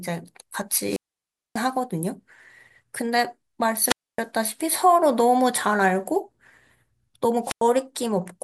이제 같이 하거든요. 근데 말씀드렸다시피 서로 너무 잘 알고 너무 거리낌 없고